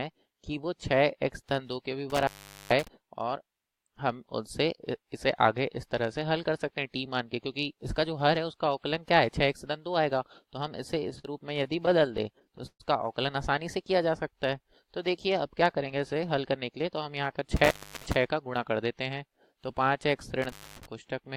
है कि वो छः एक्स धन दो के भी और हम उनसे इसे आगे इस तरह से हल कर सकते हैं टी मान के क्योंकि इसका जो हर है उसका औकलन क्या है छः एक्स धन दो आएगा तो हम इसे इस रूप में यदि बदल दें तो उसका औकलन आसानी से किया जा सकता है तो देखिए अब क्या करेंगे इसे हल करने के लिए तो हम यहाँ का छः का गुणा कर देते हैं तो पाँच एक्स ऋण कुष्टक में